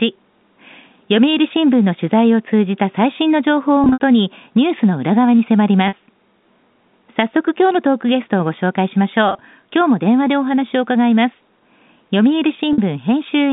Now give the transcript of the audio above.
ジ読売新聞の取材を通じた最新の情報をもとにニュースの裏側に迫ります早速今日のトークゲストをご紹介しましょう今日も電話でお話を伺います読売新聞編集委